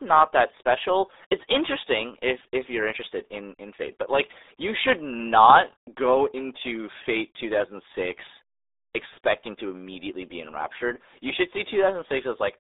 not that special. It's interesting if if you're interested in in Fate, but like you should not go into Fate 2006 expecting to immediately be enraptured. You should see 2006 as like